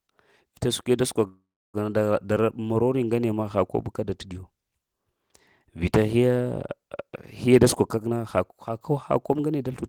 vita səkwe da səkk aa dara marori ŋane na ha kobi kada ta diyu vita hiye hiye da səkwa g na ha ha ha kəɓo ŋane kəda t diyu vita hiya hiye da səkwa kagna ha ha ha koɓo ŋane da sluta